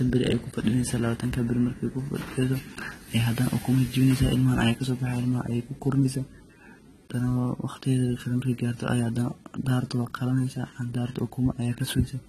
bari kufadineysah kadib Aya ukumaha jibineysah ilmaha ayaksobaxayan kadib ilmaha kukorineysah handanah waqdiyathakali marka Gartoh handa rabtoh waqaleynah handa rabtoh uguma kaleysah